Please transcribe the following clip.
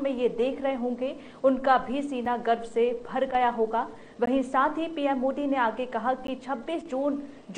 में ये देख रहे होंगे उनका भी सीना गर्व से भर गया होगा वहीं साथ ही पीएम मोदी ने आगे कहा कि 26 जून